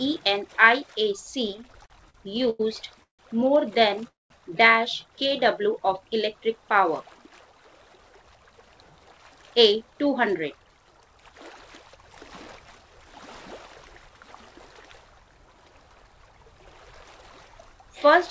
ENIAC used more than dash kW of electric power. A 200. First generation